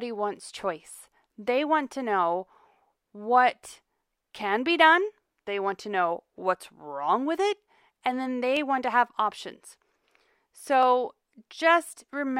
wants choice. They want to know what can be done, they want to know what's wrong with it, and then they want to have options. So just